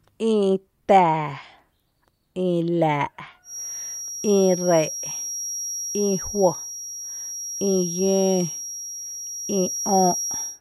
ï tⱥⱥ, ï lⱥⱥ’, ï ree’ ï juo, ï yǿǿ, ï öö’,